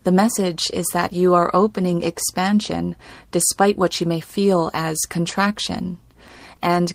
The message is that you are opening expansion despite what you may feel as contraction. And